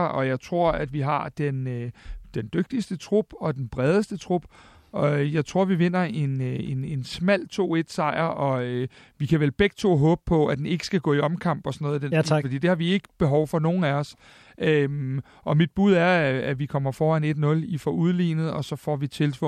og jeg tror, at vi har den, øh, den dygtigste trup og den bredeste trup, og øh, jeg tror, vi vinder en, øh, en, en smal 2-1-sejr, og øh, vi kan vel begge to håbe på, at den ikke skal gå i omkamp og sådan noget. Den ja, tak. fordi det har vi ikke behov for, nogen af os. Øhm, og mit bud er, øh, at vi kommer foran 1-0, I får udlignet, og så får vi tilfunget